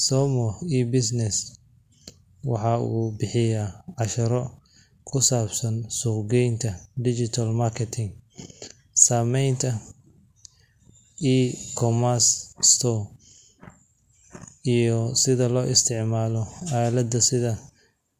somo iyo business waxa oo bixiyah cashiro kusabsan suqgeynta digital marketing iyo ecomers store , iyo setha lo isticmaloh alada setha wordepress